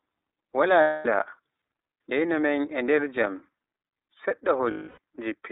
wala bila, Laana men e nder jam sedda hori jippeden.